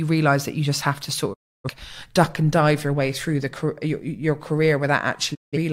realise that you just have to sort duck and dive your way through the your, your career without actually